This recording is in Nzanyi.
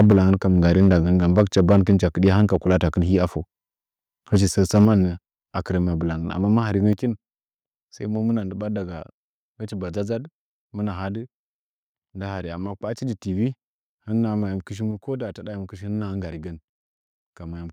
mabilangən kam nggarim ndagin mbagicha bankɨn hɨcha kɨdya han hichi ka gylalakɨn a foo hichi səə tsaunənnə akɨrə mabilagən amma ma harɨ ngəkɨn sai mbu himana ndɨbadɨ daga hichi ba dʒadʒad amma kpachu dɨ twi hinna man kushi koda tade hina